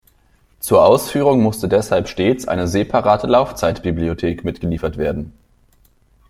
Zur Ausführung musste deshalb stets eine separate Laufzeitbibliothek mitgeliefert werden.